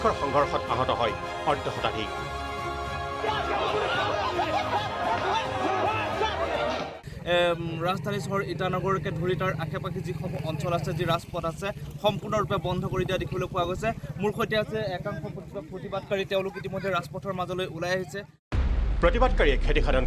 সংঘৰ্ষত আহত হয় অৰ্ধ শতাধিক ৰাজধানী চহৰ ইটানগৰকে ধৰি তাৰ আশে পাশে যিসমূহ অঞ্চল আছে যি ৰাজপথ আছে সম্পূৰ্ণৰূপে বন্ধ কৰি দিয়া দেখিবলৈ পোৱা গৈছে মোৰ সৈতে আছে একাংশ প্ৰতিবাদকাৰী তেওঁলোক ইতিমধ্যে ৰাজপথৰ মাজলৈ ওলাই আহিছে প্ৰতিবাদকাৰীয়ে খেতি সাধন